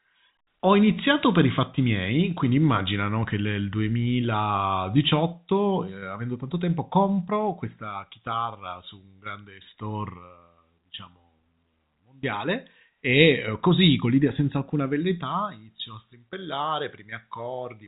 Ho iniziato per i fatti miei, quindi immagina, no, che nel 2018, eh, avendo tanto tempo, compro questa chitarra su un grande store, eh, diciamo, mondiale e eh, così, con l'idea senza alcuna velleità, inizio a strimpellare, primi accordi,